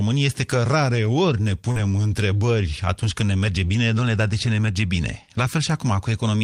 români este că rare ori ne punem întrebări atunci când ne merge bine, domnule, dar de ce ne merge bine? La fel și acum cu economia